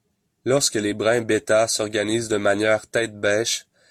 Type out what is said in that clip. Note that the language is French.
Lorsque les brins β s'organisent de manière tête-bêche,